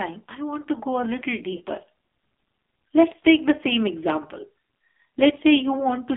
time I want to go a little deeper. Let's take the same example. Let's say you want to